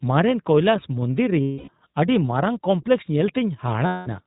ᱢᱟᱨᱮᱱ ᱠᱳᱭᱞᱟᱥ ᱢᱚᱱᱫᱤᱨ ᱨᱮᱭᱟᱜ ᱟᱹᱰᱤ ᱢᱟᱨᱟᱝ ᱠᱚᱢᱯᱞᱮᱠᱥ ᱧᱮᱞᱛᱮᱧ ᱦᱟᱦᱟᱲᱟᱜ ᱮᱱᱟ ᱾